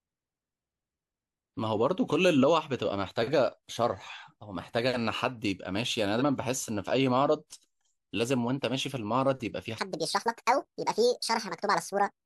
ما هو برضو كل اللوح بتبقى محتاجة شرح أو محتاجة إن حد يبقى ماشي يعني أنا دايما بحس إن في أي معرض لازم وأنت ماشي في المعرض يبقى في حد بيشرح لك أو يبقى في شرح مكتوب على الصورة